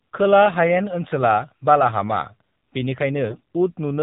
"खोला हायेन ओनसोला बालाहामा, बेनिखायनो ऊट नुनो